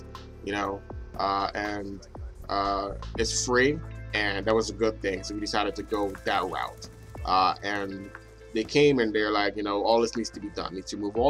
you know, uh, and uh, it's free, and that was a good thing. So we decided to go that route. Uh, and they came and they're like, you know, all this needs to be done. Need to move all